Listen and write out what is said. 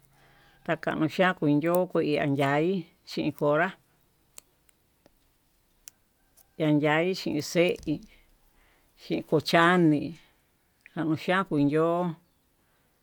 takaunxhian kuiyo nayayaí chin konra yayai xhin xeí xhinkoxhiani kuaxhian kui yo'ó